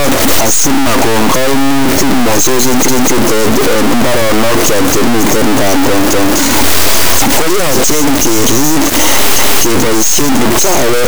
asimakon koimutik mososie chutet en imbaronokiok chemiten bandek ko yoche kerib keboishen kipchabet,